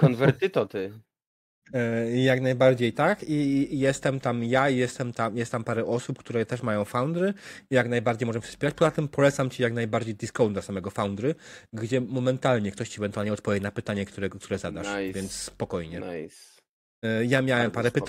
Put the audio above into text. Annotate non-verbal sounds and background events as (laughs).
konwertyto, (laughs) ty. Jak najbardziej tak i jestem tam ja, jestem tam, jest tam parę osób, które też mają Foundry jak najbardziej możemy wspierać. Poza tym polecam Ci jak najbardziej Discord dla samego Foundry, gdzie momentalnie ktoś Ci ewentualnie odpowie na pytanie, które, które zadasz, nice. więc spokojnie. Nice. E, ja miałem Bardzo parę spoko.